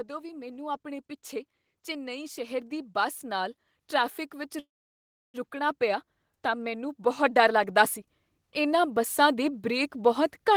ਜਦੋਂ ਵੀ ਮੈਨੂੰ ਆਪਣੇ ਪਿੱਛੇ ਚੇਨੱਈ ਸ਼ਹਿਰ ਦੀ ਬੱਸ ਨਾਲ ਟ੍ਰੈਫਿਕ ਵਿੱਚ ਰੁਕਣਾ ਪਿਆ ਤਾਂ ਮੈਨੂੰ ਬਹੁਤ ਡਰ ਲੱਗਦਾ ਸੀ। ਇਨ੍ਹਾਂ ਬੱਸਾਂ ਦੇ ਬ੍ਰੇਕ ਬਹੁਤ ਘੱਟ ਲੱਗਦੇ ਹਨ।